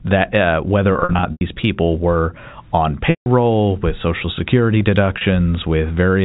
that uh, whether or not these people were on payroll with social security deductions, with various